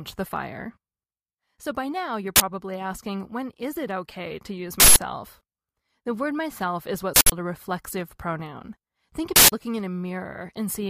the fire. So by now, you're probably asking, when is it okay to use myself? The word myself is what's called a reflexive pronoun. Think about looking in a mirror and seeing